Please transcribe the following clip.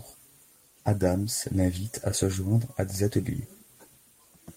Adams l'invite à se joindre à des ateliers.